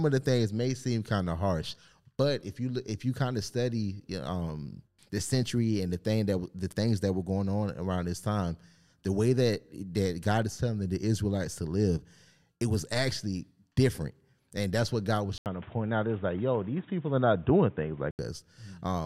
of the things may seem kind of harsh, but if you if you kind of study um, the century and the thing that the things that were going on around this time, the way that that God is telling the Israelites to live, it was actually different. And that's what God was trying to point out is like, yo, these people are not doing things like us. Mm-hmm.